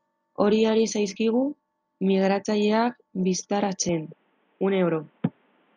Hori ari zaizkigu migratzaileak bistaratzen, uneoro.